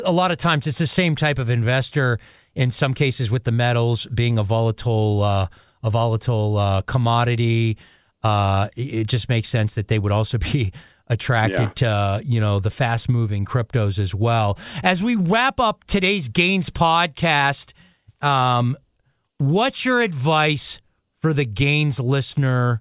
a, lot of times it's the same type of investor. In some cases, with the metals being a volatile uh, a volatile uh, commodity, uh, it just makes sense that they would also be attracted yeah. to you know the fast moving cryptos as well. As we wrap up today's gains podcast, um, what's your advice for the gains listener?